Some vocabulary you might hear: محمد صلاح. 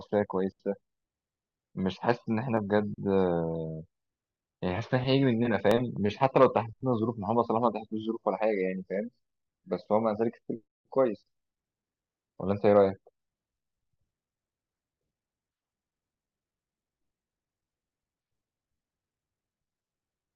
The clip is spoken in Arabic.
المصرية كويسة مش حاسس إن إحنا بجد يعني حاسس إن إحنا هيجي مننا فاهم مش حتى لو تحسينا ظروف محمد صلاح ما تحسناش ظروف ولا حاجة يعني فاهم بس هو مع ذلك ستيل كويس ولا انت ايه رايك